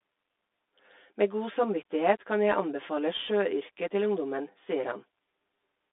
- Med god samvittighet kan jeg anbefale sjøyrket til ungdommen, sier han..